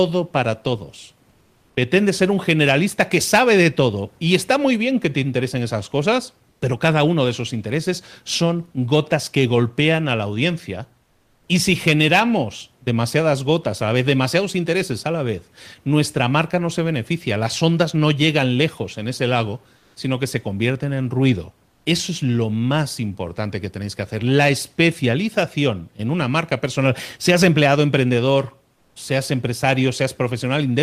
todo para todos pretende ser un generalista que sabe de todo. Y está muy bien que te interesen esas cosas, pero cada uno de esos intereses son gotas que golpean a la audiencia. Y si generamos demasiadas gotas a la vez, demasiados intereses a la vez, nuestra marca no se beneficia, las ondas no llegan lejos en ese lago, sino que se convierten en ruido. Eso es lo más importante que tenéis que hacer. La especialización en una marca personal, seas empleado, emprendedor, seas empresario, seas profesional